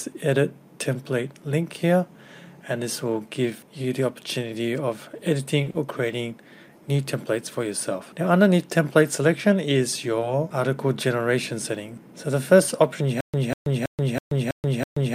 edit template link here and this will give you the opportunity of editing or creating new templates for yourself. Now underneath template selection is your article generation setting. So the first option you results